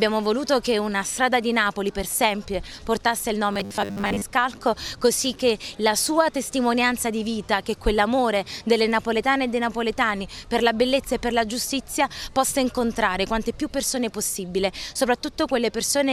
abbiamo voluto che una strada di Napoli per sempre portasse il nome di Fabio Maniscalco così che la sua testimonianza di vita, che quell'amore delle napoletane e dei napoletani per la bellezza e per la giustizia possa incontrare quante più persone possibile, soprattutto quelle persone